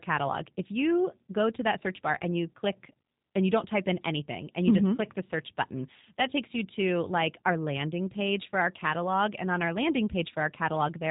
catalog. If you go to that search bar and you click and you don't type in anything and you just mm-hmm. click the search button. That takes you to like our landing page for our catalog. And on our landing page for our catalog, there